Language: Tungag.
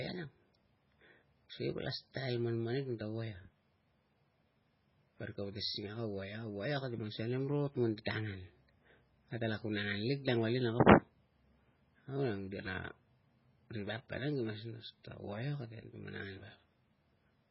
nang, sikei vala style manmanik nang ta waia parik kapa te singakk a waia, waia kate mang sikei a nem ro tuman di tangan natala kun angan lik nang vali na kapa, au nang de vang ta ri vap ki mas nas ta waia kate anutuman angan vap